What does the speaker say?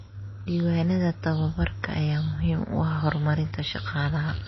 Diiwaanada tababarka ayaa muhiim u ah horumarinta shaqaalaha.